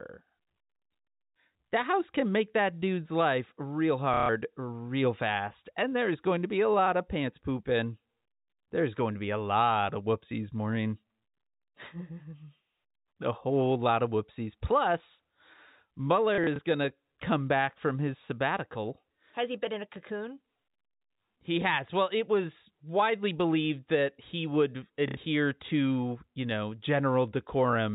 The house can make that dude's life real hard, real fast, and there's going to be a lot of pants pooping. There's going to be a lot of whoopsies Maureen. a whole lot of whoopsies. Plus, Mueller is going to come back from his sabbatical. Has he been in a cocoon? He has. Well, it was widely believed that he would adhere to, you know, general decorum